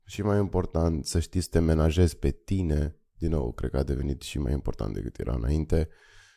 și mai important să știi să te menajezi pe tine, din nou, cred că a devenit și mai important decât era înainte.